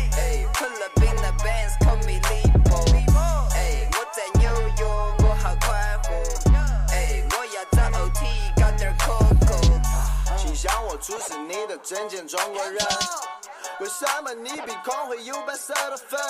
出示你的证件，中国人。为什么你鼻孔会有白色的粉？